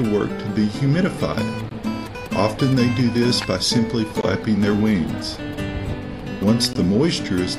to work to dehumidify it. Often they do this by simply flapping their wings. Once the moisture is